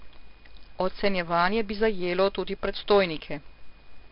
Ocenjevanje bi zajelo tudi predstojnike.